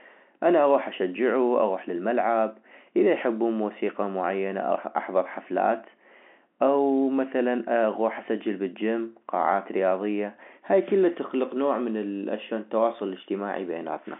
انا اغوح اشجعو اغول للملعب، اذا يحبون موسيقى معينة احظر حفلات، او مثلا اغوح اسجل بالجم قاعات رياضية. -هاي كلتا تخلق نوع من التواصل الاجتماعي بيناتنا.